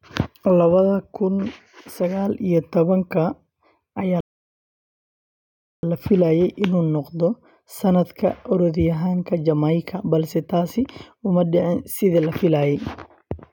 Labada kun sagal iyo tobanka ayaa la filayey inuu noqdo sanadka orodyahanka Jamaica balse taasi uma dhicin sidii la filayey.